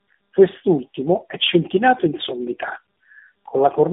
Quest'ultimo è centinato in sommità, con la cornice